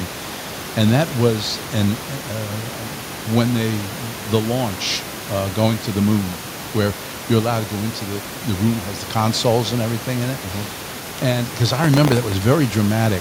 me, and that was and uh, um, when they the launch uh, going to the moon, where you're allowed to go into the the room has the consoles and everything in it, mm-hmm. and because I remember that was very dramatic.